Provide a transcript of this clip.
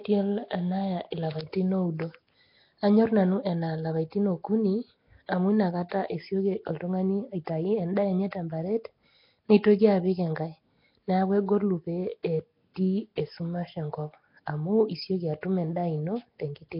netii enaya ilapaitin oudo anyorr nanu enaya ilapaitin okuni amu inakata esioki oltung'ani aitai endaa enye temparet nitoki apik enkae niaku egolu pee etii esumash enkop amu isioki atum endaa ino tenkiti